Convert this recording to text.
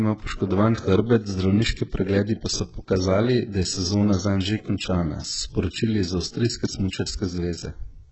ima poškodovan hrbet, zdravniški pregledi pa so pokazali, da je sezona zanj že končana, so sporočili iz avstrijske smučarske zveze.